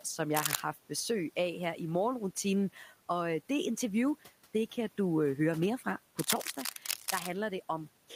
som jeg har haft besøg af her i morgenrutinen. Og øh, det interview, det kan du øh, høre mere fra på torsdag. Der handler det om